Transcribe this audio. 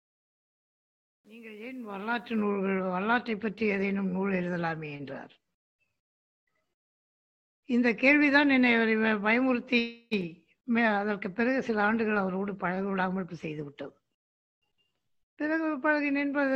நீங்கள் ஏன் வரலாற்று நூல்கள் வரலாற்றை பற்றி ஏதேனும் நூல் எழுதலாமே என்றார் இந்த கேள்விதான் என்னை பயமுறுத்தி அதற்கு பிறகு சில ஆண்டுகள் அவரோடு பழக விடாமல் செய்து விட்டது பிறகு பழகி நின்பது